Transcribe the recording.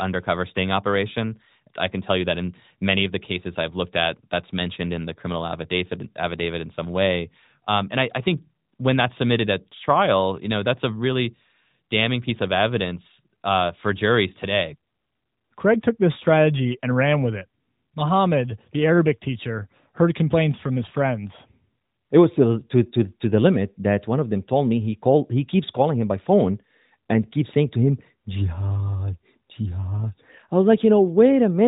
undercover sting operation. I can tell you that in many of the cases I've looked at, that's mentioned in the criminal affidavit, affidavit in some way. Um, and I, I think when that's submitted at trial, you know, that's a really damning piece of evidence uh, for juries today. Craig took this strategy and ran with it. Muhammad, the Arabic teacher, heard complaints from his friends. It was to, to, to, to the limit that one of them told me he called he keeps calling him by phone and keeps saying to him, jihad, jihad. I was like, you know, wait a